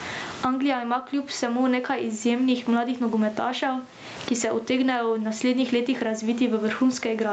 Anglija ima kljub vsemu nekaj izjemnih mladih nogometašev, ki se utegnejo v naslednjih letih razviti v vrhunske